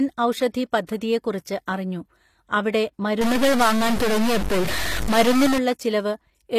ജന്‍ ഔഷധി പദ്ധതിയെക്കുറിച്ച് അറിഞ്ഞു, അവിടെ മരുന്നുകള്‍ വാങ്ങാന്‍ തുടങ്ങിയപ്പോള്‍ മരുന്നിനുള്ള ചിലവ്